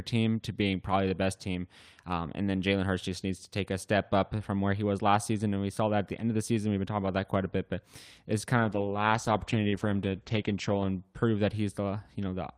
team to being probably the best team. Um, and then Jalen Hurts just needs to take a step up from where he was last season, and we saw that at the end of the season. We've been talking about that quite a bit, but it's kind of the last opportunity for him to take control and prove that he's the you know the